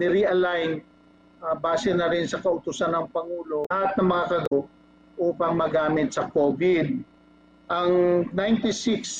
ni-realign uh, base na rin sa kautusan ng Pangulo lahat ng mga upang magamit sa COVID. Ang 96